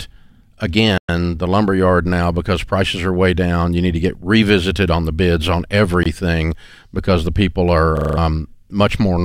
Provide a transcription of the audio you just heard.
again the lumber yard now because prices are way down. You need to get revisited on the bids on everything because the people are um, much more